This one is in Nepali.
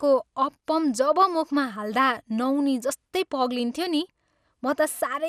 अप्पम जब मुखमा हाल्दा नौनीजस्तै पग्लिन्थ्यो नि, म त सारै